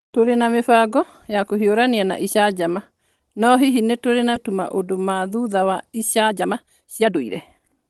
Tũrĩ na mĩbango ya kũhiũrania na icanjama, no hihi nĩ tũrĩ na airĩtu maũndũ ma thutha wa icanjama cia ndũire?